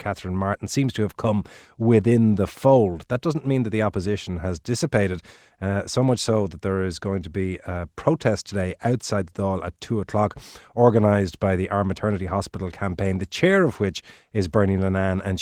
Catherine Martin seems to have come within the fold. That doesn't mean that the opposition has dissipated. Uh, so much so that there is going to be a protest today outside the hall at two o'clock, organised by the Our Maternity Hospital campaign, the chair of which is Bernie Linnane, and